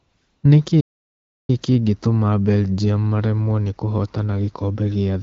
Nikĩ kĩngĩtuma Belgium maremwo nĩ kũhotana gikombe gĩa